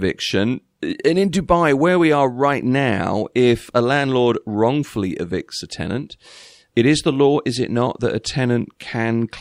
eviction. And in Dubai, where we are right now, if a landlord wrongfully evicts a tenant, it is the law, is it not, that a tenant can